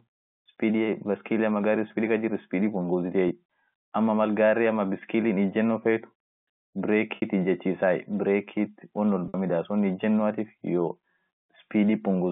hingoongitu malsun. ama dandaani atinen siihingoongenu atinen gaarifa won akasisun fa, ajali sun doorgaati huji akasisun midaasit